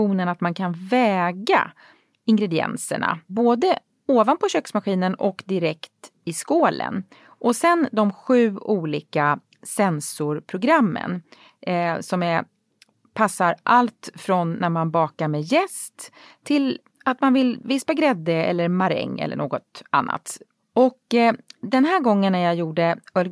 att man kan väga ingredienserna både ovanpå köksmaskinen och direkt i skålen. Och sen de sju olika sensorprogrammen eh, som är passar allt från när man bakar med gäst till att man vill vispa grädde eller maräng eller något annat. Och eh, den här gången när jag gjorde Earl